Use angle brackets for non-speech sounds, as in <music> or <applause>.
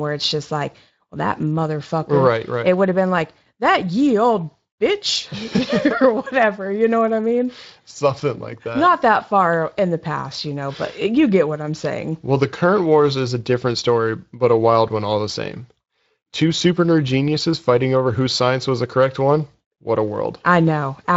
where it's just like well that motherfucker right right it would have been like that ye old bitch <laughs> or whatever you know what i mean something like that not that far in the past you know but you get what i'm saying well the current wars is a different story but a wild one all the same two super nerd geniuses fighting over whose science was the correct one what a world i know